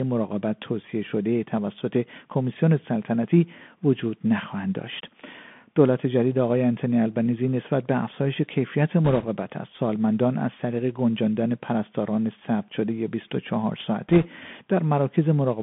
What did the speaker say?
مراقبت توصیه شده توسط کمیسیون سلطنتی وجود نخواهند داشت دولت جدید آقای انتنی البنیزی نسبت به افزایش کیفیت مراقبت از سالمندان از طریق گنجاندن پرستاران ثبت شده 24 ساعته در مراکز مراقبت